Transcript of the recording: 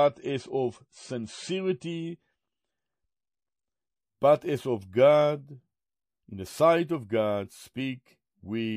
but as of sincerity but as of God, in the sight of God, speak we